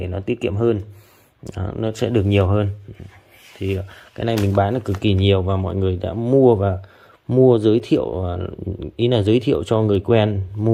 để nó tiết kiệm hơn nó sẽ được nhiều hơn thì cái này mình bán là cực kỳ nhiều và mọi người đã mua và mua giới thiệu ờ, ý là giới thiệu cho người quen mua